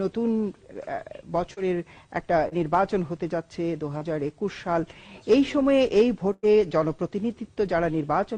নতুন বছরের একটা নির্বাচন হতে যাচ্ছে দু সাল এই সময়ে এই ভোটে জনপ্রতিনিধিত্ব যারা নির্বাচন